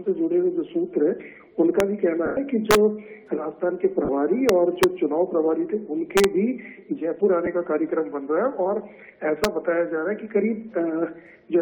से जुड़े हुए जो सूत्र है उनका भी कहना है कि जो राजस्थान के प्रभारी और जो चुनाव प्रभारी थे उनके भी जयपुर आने का कार्यक्रम बन रहा है और ऐसा बताया जा रहा है कि करीब जो